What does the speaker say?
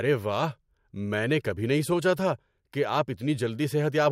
ارے واہ! میں نے کبھی نہیں سوچا تھا کہ آپ اتنی جلدی صحت یاب